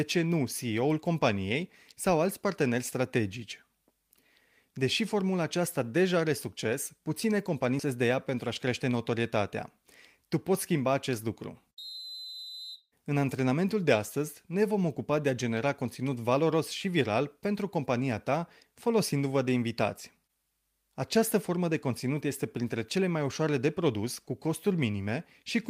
ce nu CEO-ul companiei sau alți parteneri strategici. Deși formula aceasta deja are succes, puține companii folosesc de ea pentru a-și crește notorietatea. Tu poți schimba acest lucru. În antrenamentul de astăzi ne vom ocupa de a genera conținut valoros și viral pentru compania ta folosindu-vă de invitați. Această formă de conținut este printre cele mai ușoare de produs, cu costuri minime și cu